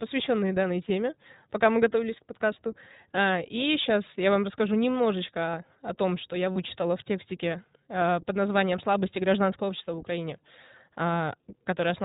посвященные данной теме, пока мы готовились к подкасту. А, и сейчас я вам расскажу немножечко о том, что я вычитала в текстике а, под названием «Слабости гражданского общества в Украине», а, который